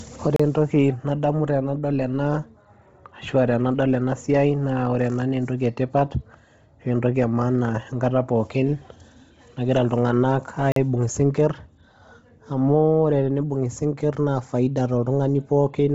Wore entoki nadamu tenadol enaa ashua tenadol enasiai naa wore ena naa entoki etipat ashu entoki emaana enkata pookin nagira iltunganak aibung isingir, amu wore tenibung isingir naa faida tooltungani pookin